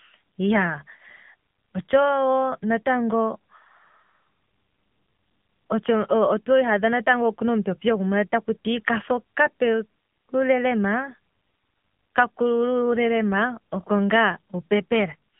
iyaa, otshowo natango, otwii hadha, okuna natango omupopyo gumwe taku ti; kafo kape wu lelema, kafo kakulu nahe otsho